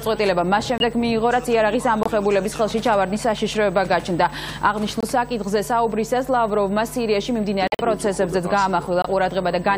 გადაწყვეტილება მას შემდეგ მიიღო რაც იარაღის ამოხებულების ხელში ჩავარდნის საშიშროება გაჩნდა აღნიშნულ საკითხზე საუბრისას ლავროვმა სირიაში მიმდინარე პროცესებზეც გაამახვილა ყურადღება და